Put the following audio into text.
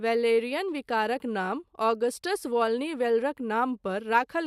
valerian विकारक नाम Augustus Volney वैलरक नाम पर राखल